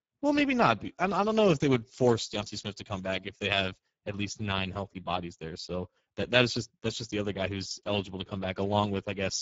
well, maybe not. I don't know if they would force D'Ante Smith to come back if they have at least nine healthy bodies there. So that that is just that's just the other guy who's eligible to come back, along with I guess